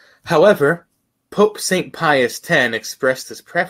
However, Pope Saint Pius X expressed his